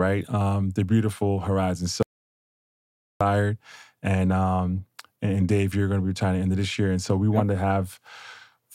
right um, the beautiful horizon so retired and um, and dave you're going to be retiring end of this year and so we yep. wanted to have